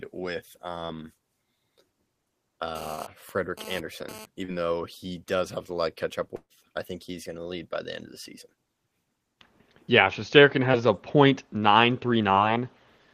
with um, uh, Frederik Andersen, even though he does have to like catch up with. I think he's going to lead by the end of the season. Yeah, Shesterkin has a .939.